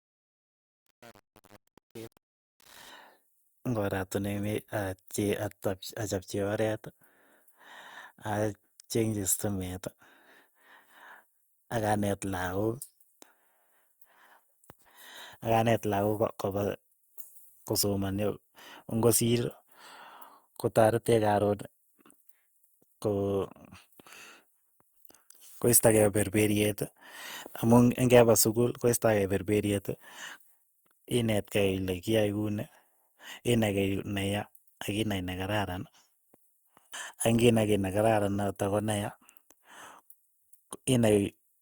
akataret piik ap kokwet, ing'oratinemii ak che atap achapchi oreet achekchi stimet, akaneet lakok, akaneet lakok kopa kosomany, ko ng'osiir. kotaretech karon ko- koistakei perperiet amu ng'epa sukul ko istakei perperyet inetkei ile kiyae kuni, inai kei ne ya, ak inai ne kararan, ang'inai kiy nekararan ata koneya inai